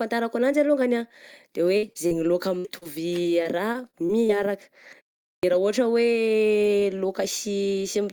fahafantarako an'azy alongany ah de hoe izany lôka mitovy a raha miaraka, raha ohatra hoe lôka sy sy